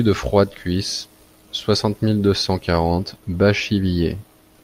de Froide Cuisse, soixante mille deux cent quarante Bachivillers